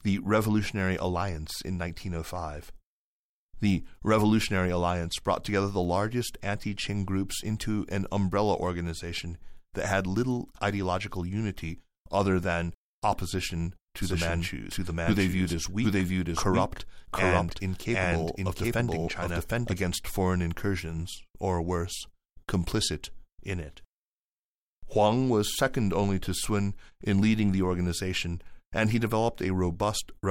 the Revolutionary Alliance in 1905. The Revolutionary Alliance brought together the largest anti Qing groups into an umbrella organization that had little ideological unity other than opposition to the Manchus, who they viewed as weak, corrupt, and incapable of defending China against foreign incursions, or worse, complicit in it. Huang was second only to Sun in leading the organization, and he developed a robust